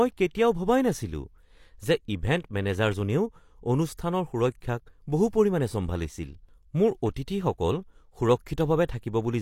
মই কেতিয়াও ভবাই নাছিলো যে ইভেণ্ট মেনেজাৰজনেও অনুষ্ঠানৰ সুৰক্ষাক বহু পৰিমাণে চম্ভালিছিল! মোৰ অতিথিসকল সুৰক্ষিতভাৱে থাকিব বুলি